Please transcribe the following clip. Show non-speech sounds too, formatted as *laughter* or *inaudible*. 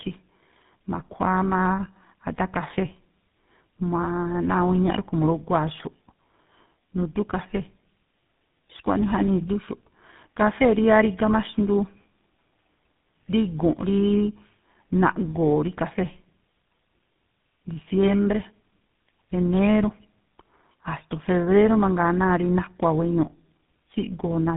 ikhí, ma̱khuáá má aꞌdá kafée̱, *hesitation* náa̱ awúún iñáꞌ rúꞌkhui̱ mu̱rugua̱a̱xu̱ꞌ. Nu̱dú kafée̱, xkua̱ꞌnii jaꞌnii i̱dúxu̱ꞌ. Kafée̱ rí yáá rígá má xndúú, rí gu̱nꞌ rííí naꞌgo̱o̱ rí kafée̱, diciémbré, enérú, a̱sndo̱o febrérú mangaa náa̱ rí nákua wéñuuꞌ, tsíꞌgo̱o̱